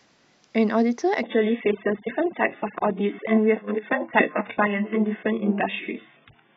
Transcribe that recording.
an auditor actually faces different types of audits and we have different types of clients in different industries